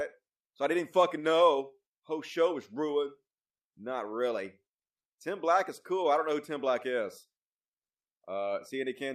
it. So I didn't fucking know. Whole show was ruined. Not really. Tim Black is cool. I don't know who Tim Black is. Uh, see any kin